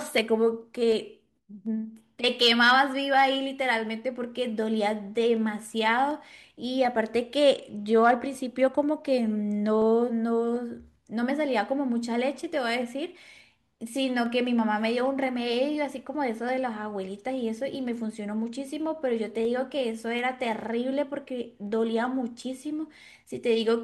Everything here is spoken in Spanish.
sé, como que mm, te quemabas viva ahí literalmente porque dolía demasiado. Y aparte que yo al principio como que no, no, no me salía como mucha leche, te voy a decir sino que mi mamá me dio un remedio así como de eso de las abuelitas y eso y me funcionó muchísimo, pero yo te digo que eso era terrible porque dolía muchísimo. Si te digo